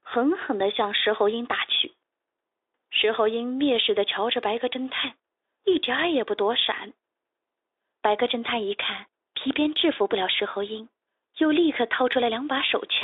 狠狠地向石猴鹰打去。石猴鹰蔑视地瞧着白鸽侦探，一点也不躲闪。白鸽侦探一看皮鞭制服不了石猴鹰，又立刻掏出来两把手枪，